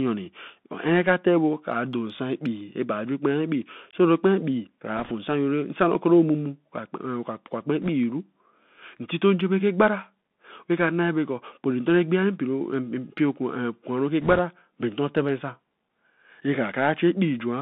onee ka tebu ka da so ekpee, bara ju kperapai, toru momo, oka kpenpii ru. A juan okparanwo